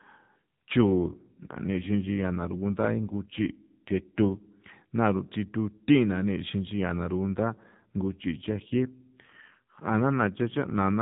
chu nixin nchi gana thi ruguntha nguchi' the thu na ruchi thu thina nexi nchia na rugunda nguchi cheji a na na cha cha'na na